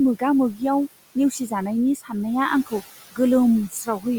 मोगा मोगिआव नेवसिजानायनि सान्नाया आंखौ गोलोमस्रावहोयो।